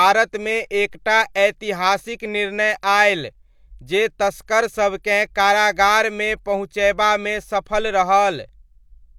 भारतमे एक टा ऐतिहासिक निर्णय आयल, जे तस्करसबकेँ कारागारमे पहुँचयबामे सफल रहल।